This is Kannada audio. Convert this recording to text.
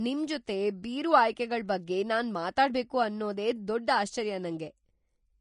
ನಿಮ್ಜೊತೆ ಬೀರು ಆಯ್ಕೆಗಳ್ ಬಗ್ಗೆ ನಾನ್‌ ಮಾತಾಡ್ಬೇಕು ಅನ್ನೋದೇ ದೊಡ್ಡ್‌ ಆಶ್ಚರ್ಯ ನಂಗೆ.